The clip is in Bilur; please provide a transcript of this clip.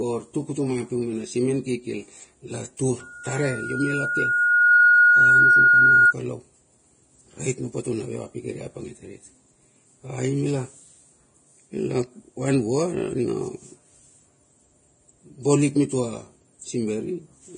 kor tuk utu piu mena simen kikil latur, tare iome lake. Ai a nuknuk kama kalao, o rait no patu no ve va pikire apang tari kuti. Ai mila. la van vua ai ai aninga bolik mitua simberi,